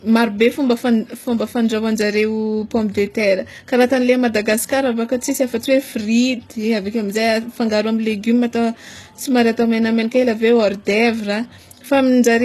marobe fomba fa- fomba fandrahoandreo pomme de terre ka raha ataonle a Madagasikara baka tsisy afatsy hoe frity, avake amizay afangaro amy legioma, atao somary atao megnamegna kely aveo hors d'oeuvre fa aminjare